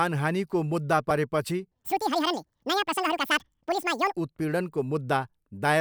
मानहानिको मुद्दा परेपछि श्रुति हरिहरनले नयाँ प्रसङ्गहरूका साथ पुलिसमा यौन उत्पीडनको मुद्दा दायर